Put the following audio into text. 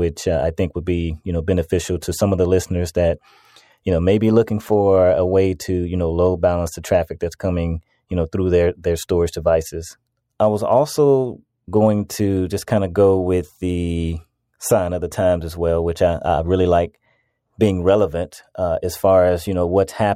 which uh, I think would be you know beneficial to some of the listeners that you know, maybe looking for a way to, you know, load balance the traffic that's coming, you know, through their their storage devices. I was also going to just kind of go with the sign of the times as well, which I, I really like being relevant uh, as far as you know what's